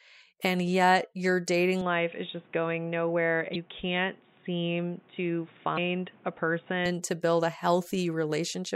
and yet your dating life is just going nowhere you can't seem to find a person to build a healthy relationship